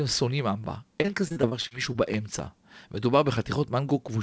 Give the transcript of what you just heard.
שונאים אמבה, אין כזה דבר שמישהו באמצע. מדובר בחתיכות מנגו כבושות